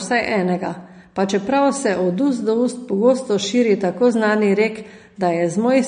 vsaj enega, pa čeprav se od ust do ust pogosto širi tako znani rek, da je z